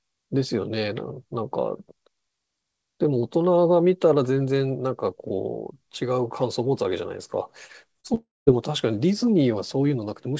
ですよね。な、なんか、でも大人が見たら全然なんかこう違う感想を持つわけじゃないですか。そも確かにディズニーはそういうのなくて、む